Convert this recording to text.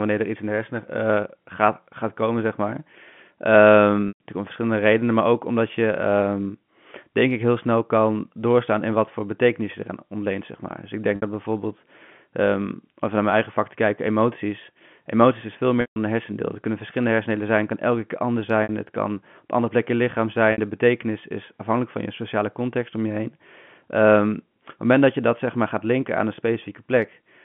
wanneer er iets in de hersenen eh, gaat, gaat komen, zeg maar. Um, natuurlijk om verschillende redenen, maar ook omdat je denk ik heel snel kan doorstaan en wat voor betekenis je eraan ontleent, zeg maar. Dus ik denk dat bijvoorbeeld, als ehm, we naar mijn eigen vak te kijken, emoties. Emoties is veel meer dan een hersendeel. Het kunnen verschillende hersendelen zijn, het kan elke keer anders zijn, het kan op andere plekken lichaam zijn. De betekenis is afhankelijk van je sociale context om je heen. Ehm, op het moment dat je dat zeg maar gaat linken aan een specifieke plek